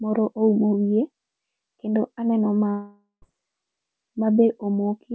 moro oumo wiye, kendo aneno ma be omoki